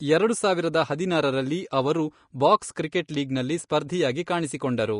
ಎರಡು ಸಾವಿರದ ಹದಿನಾರರಲ್ಲಿ, ಅವರು ಬಾಕ್ಸ್ ಕ್ರಿಕೆಟ್ ಲೀಗ್ನಲ್ಲಿ ಸ್ಪರ್ಧಿಯಾಗಿ ಕಾಣಿಸಿಕೊಂಡರು.